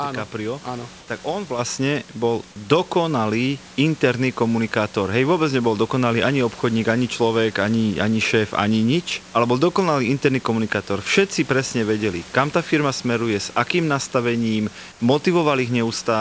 DiCaprio, áno, tak on vlastne bol dokonalý interný komunikátor. Hej, vôbec nebol dokonalý ani obchodník, ani človek, ani, ani šéf, ani nič, ale bol dokonalý interný komunikátor. Všetci presne vedeli, kam tá firma smeruje, s akým nastavením, motivovali ich neustále,